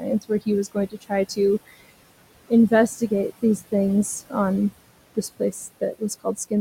Science, where he was going to try to investigate these things on this place that was called